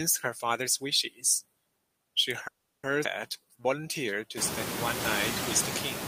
her father's wishes, Scheherazade volunteered to spend one night with the king.